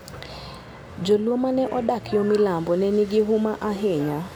Jo-Luo ma ne odak yo milambo ne nigi huma ahinya.